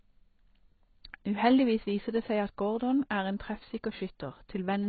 Uheldigvis viser det seg at Gordon er en treffsikker skytter, til vennens